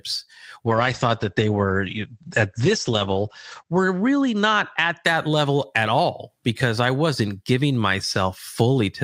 where I thought that they were at this level were really not at that level at all because I wasn't giving myself fully to